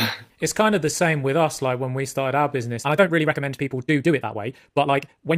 It's kind of the same with us, like when we started our business. And I don't really recommend people do do it that way. But like when